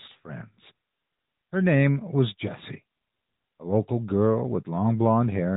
friends. Her name was Jessie, a local girl with long blonde hair